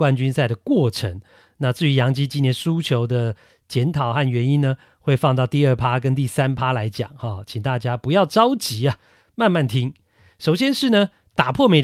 冠军赛的过程。那至于洋基今年输球的检讨和原因呢，会放到第二趴跟第三趴来讲哈，请大家不要着急啊，慢慢听。首先是呢。打破美